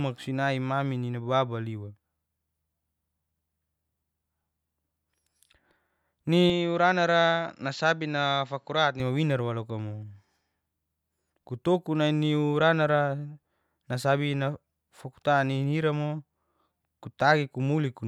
sinai mami nina baba liwa, ni uranara nasabi nafakurt ni wawina'ra waluk'amo kutokun nai uranara nafukutan'ni ira mo kutagi kumuli kunu